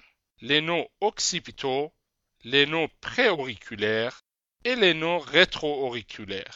les nœuds occipitaux, les nœuds préauriculaires et les nœuds rétroauriculaires.